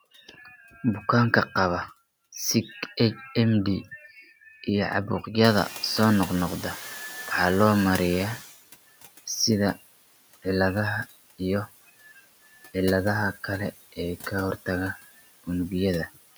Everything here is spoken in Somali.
Bukaanka qaba SIgMD iyo caabuqyada soo noqnoqda waxaa loo maareeyaa sida cilladaha iyo cilladaha kale ee ka hortagga unugyada.